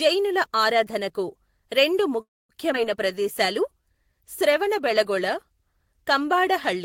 జైనుల ఆరాధనకు రెండు ముఖ్యమైన ప్రదేశాలు శ్రవణబెళగొళ, కంబాడహళ్ళి.